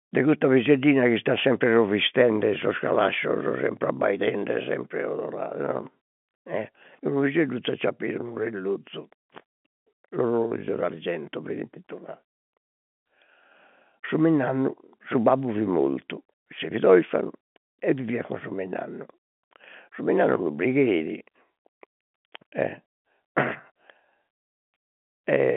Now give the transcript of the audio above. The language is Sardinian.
De custa piseddina chi istat sempre rovistende in sos calascios, sempre abbaidende sempre no, unu piseddu t'acciappeit unu unu rellozu de argento fidi intutuladu, su minnannu su babbu fit mortu, isse fit orfanu e viviat cun su minnannu, su minnannu lu brigheit e